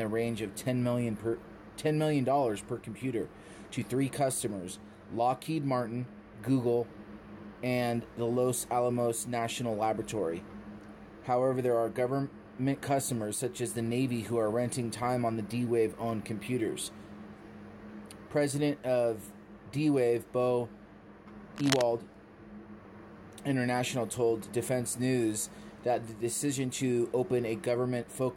the range of 10 million per $10 million per computer to three customers Lockheed Martin, Google, and the Los Alamos National Laboratory. However, there are government customers such as the Navy who are renting time on the D Wave owned computers. President of D Wave, Bo Ewald, International told Defense News that the decision to open a government